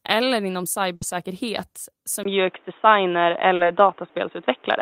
eller inom cybersäkerhet som UX-designer eller dataspelsutvecklare.